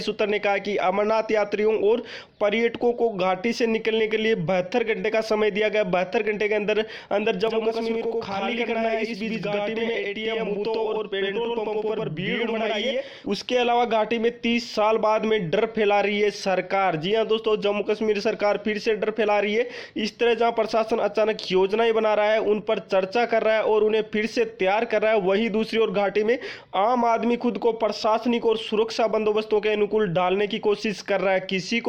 सूत्र ने कहा कि अमरनाथ यात्रियों और पर्यटकों को घाटी से निकलने के लिए बहत्तर घंटे का समय दिया गया बहत्तर घंटे के अंदर अंदर जम्मू कश्मीर को खाली करना है इस बीच घाटी में एटीएम बूथों और पेट्रोल पंपों पर भीड़ उमड़ आई है उसके अलावा घाटी में तीस साल बाद में में डर फैला रही है सरकार जी हाँ दोस्तों जम्मू कश्मीर सरकार फिर से डर फैला रही है इस तरह जहाँ प्रशासन अचानक योजनाएं बना रहा है उन पर चर्चा कर रहा है और उन्हें फिर से तैयार कर रहा है वही दूसरी ओर घाटी में आम आदमी खुद को प्रशासनिक और सुरक्षा बंदोबस्तों के अनुकूल डालने की कोशिश कर रहा है किसी